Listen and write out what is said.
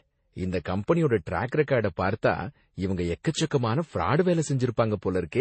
இந்த கம்பெனியோட ட்ராக் ரெக்கார்ட்ட பார்த்தா இவங்க எக்கச்சக்கமான ஃப்ராடு வேலை செஞ்சிருப்பாங்க போலருக்கே.